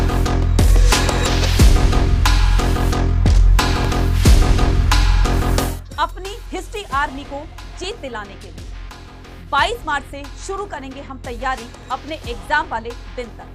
अपनी history army को जीत दिलाने के लिए 22 मार्च से शुरू करेंगे हम तैयारी अपने एग्जाम वाले दिन तक